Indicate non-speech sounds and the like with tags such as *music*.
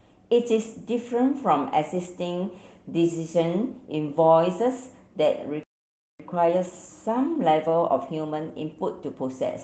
it is different from existing *unintelligible* invoices that requires some level of human input to process